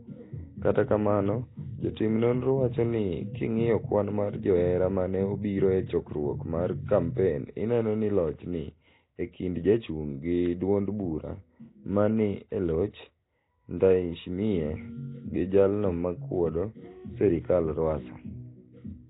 kata kamano jotim nonro wacho n king'iyo kwan mar joera mane obiro e chokruok mar kampen ineno ni loch ni e kind jachung' gi duond bura ma ni e loch Ndaiyshimiye gi jalno makwdo serikal Rwasa.